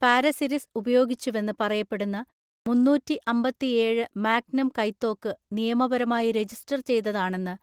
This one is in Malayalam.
പാരസിരിസ് ഉപയോഗിച്ചുവെന്ന് പറയപ്പെടുന്ന മുന്നൂറ്റി അമ്പത്തിഏഴ് മാഗ്നം കൈത്തോക്ക് നിയമപരമായി രജിസ്റ്റർ ചെയ്തതാണെന്ന്